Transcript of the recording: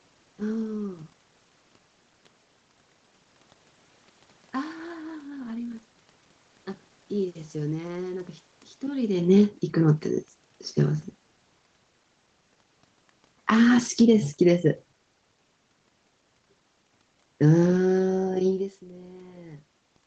あーああ、あります。あ、いいですよね。なんかひ、一人でね、行くのって幸せ。ああ、好きです、好きです。うーん、いいですね。